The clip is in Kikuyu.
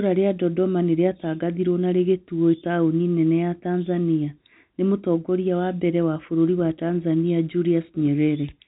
rĩa Dodoma nĩrĩatangathirwo na rĩgĩtuo taũni nene ya Tanzania. nĩ mũtongoria wa mbere wa Bũrũri wa Tanzania Julius Nyerere